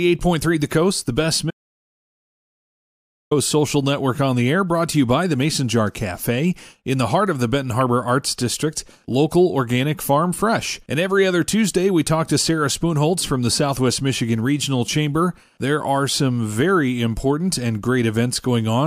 98.3 The Coast, the best Coast Social Network on the air, brought to you by the Mason Jar Cafe in the heart of the Benton Harbor Arts District, local organic farm fresh. And every other Tuesday, we talk to Sarah Spoonholtz from the Southwest Michigan Regional Chamber. There are some very important and great events going on